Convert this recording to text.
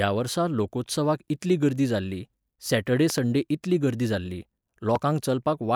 ह्या वर्सा लोकोत्सवाक इतली गर्दी जाल्ली, सॅटर्डे सण्डे इतली गर्दी जाल्ली, लोकांक चलपाक